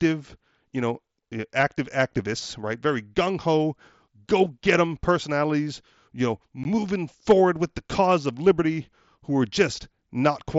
active, you know, eh, active activists, right? Very gung ho, go get 'em personalities, you know, moving forward with the cause of liberty, who are just not